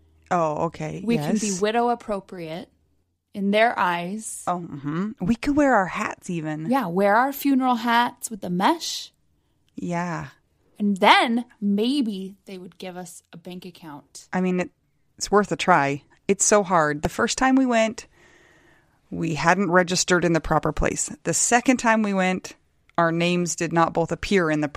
Oh, okay. We yes. can be widow appropriate in their eyes. Oh, mm-hmm. we could wear our hats even. Yeah, wear our funeral hats with the mesh. Yeah. And then maybe they would give us a bank account. I mean, it, it's worth a try. It's so hard. The first time we went, we hadn't registered in the proper place. The second time we went, our names did not both appear in the